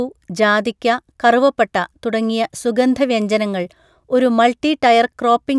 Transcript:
ജാതിക്ക, കറുവപ്പട്ട തുടങ്ങിയ സുഗന്ധവ്യഞ്ജനങ്ങൾ ഒരു മൾട്ടി ടയർ ക്രോപ്പിംഗ്